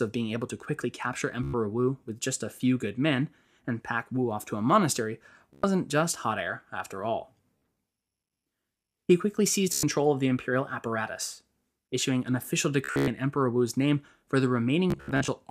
of being able to quickly capture Emperor Wu with just a few good men and pack Wu off to a monastery wasn't just hot air after all. He quickly seized control of the imperial apparatus, issuing an official decree in Emperor Wu's name for the remaining provincial